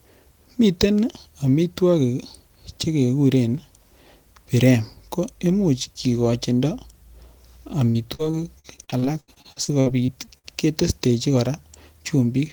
miten amitwokik chekuren 'birem' ko imuch kikochindo amitwokik alak asikobit ketestechi kora chumbik,